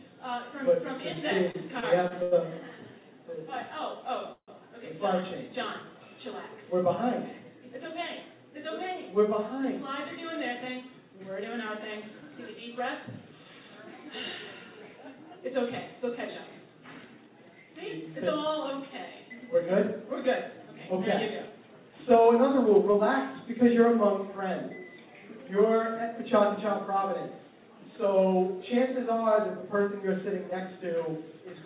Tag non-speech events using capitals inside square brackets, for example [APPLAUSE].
uh, from but, from index cards. We have some. But, oh, oh, okay. John, chain. John, chillax. We're behind. It's okay. It's okay. We're behind. Slides are doing their thing. We're doing our thing. Take a deep breath. [LAUGHS] It's okay. They'll catch up. See? It's all okay. We're good? We're good. Okay. okay. Go. So another rule, relax because you're among friends. You're at Pecha Kucha Providence. So chances are that the person you're sitting next to is